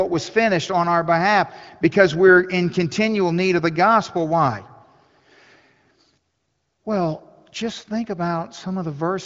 what was finished on our behalf because we're in continual need of the gospel. Why? Well, just think about some of the verses